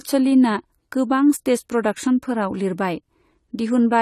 कचलिनआ गोबां स्टेज प्रोडक्शनफोराव लिरबाय, दिहुनबाय